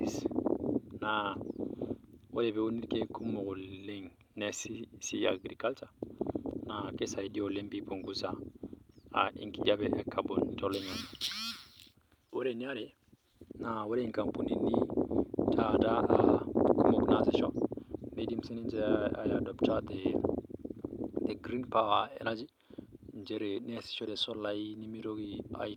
naa ore pee Eun irkeek kumok oleng nias esiai ee agriculture naa keisaidia oleng pee epunguza enkijiape ecarbon too loingange ore eniare naa ore nkampunini kumok taata nasisho midim taaa aidopta the green power energy njeere neyasishore solai nimitoki aitumia